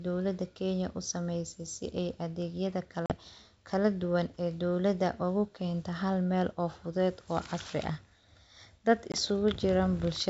dowlada Kenya usameysey si adeegyada kala duwan ee dowlada ugu keento halmeel oo fudeed oo casri ah, dad isugu Jira bulshada